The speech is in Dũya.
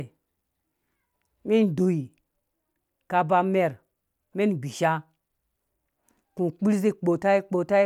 rhɛ mɛn doi kaba merh mɛn gbisha hũ kpir